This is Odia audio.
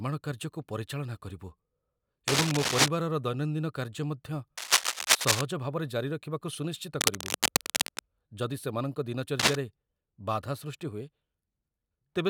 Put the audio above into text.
ନିର୍ମାଣ କାର୍ଯ୍ୟକୁ ପରିଚାଳନା କରିବୁ ଏବଂ ମୋ ପରିବାରର ଦୈନନ୍ଦିନ କାର୍ଯ୍ୟ ମଧ୍ୟ ସହଜ ଭାବରେ ଜାରି ରଖିବାକୁ ସୁନିଶ୍ଚିତ କରିବୁ। ଯଦି ସେମାନଙ୍କ ଦିନଚର୍ଯ୍ୟାରେ ବାଧା ସୃଷ୍ଟି ହୁଏ, ତେବେ